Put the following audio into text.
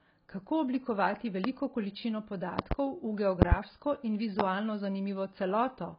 kako oblikovati veliko količino podatkov v geografsko in vizualno zanimivo celoto,